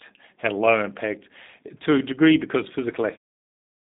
had a low impact to a degree because physical activity per se